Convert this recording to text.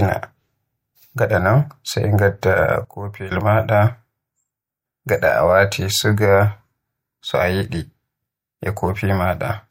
Daga don sai ngadda kofiyel maada gada a wati suga so a yiɗi e coppi maada.